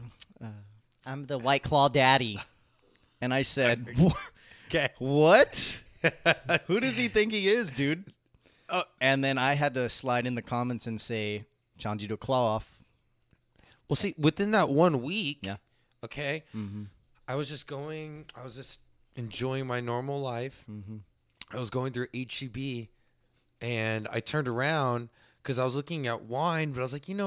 uh, I'm the White Claw Daddy, and I said, "Okay, what? Who does he think he is, dude?" Uh, and then I had to slide in the comments and say to claw off." Well, see, within that one week, yeah. okay, mm-hmm. I was just going, I was just enjoying my normal life. Mm-hmm. I was going through HEB and I turned around because I was looking at wine, but I was like, you know